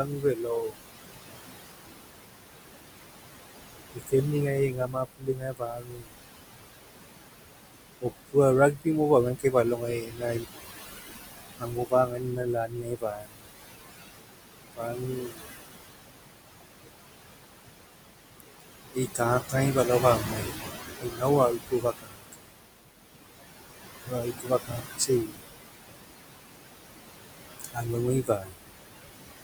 opua rugby mo faigai kai lau falao gae agofa'a aninalani gae fagu, fagu ei kagakagai falao faniai ku nao aui koa fakagakaga nai aui koa fakagakaga isa ei aguaguai fagu.